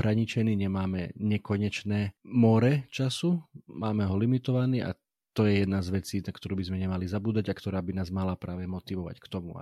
ohraničený, nemáme nekonečné more času, máme ho limitovaný a to je jedna z vecí, na ktorú by sme nemali zabúdať a ktorá by nás mala práve motivovať k tomu,